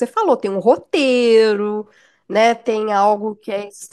você falou, tem um roteiro, né, tem algo que é